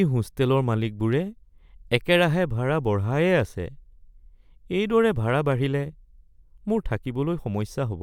হোষ্টেলৰ মালিকবোৰে একেৰাহে ভাড়া বঢ়ায়েই আছে, এইদৰে ভাড়া বাঢ়িলে মোৰ থাকিবলৈ সমস্যা হ'ব।